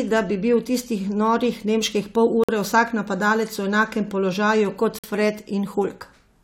da bi bil v tistih norih nemških pol ure vsak napadalec v enakem položaju kot Fred in Hulk.